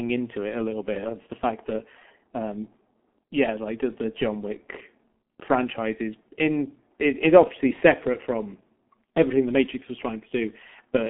into it a little bit of the fact that um yeah like the, the john wick franchise is in is, is obviously separate from everything the Matrix was trying to do, but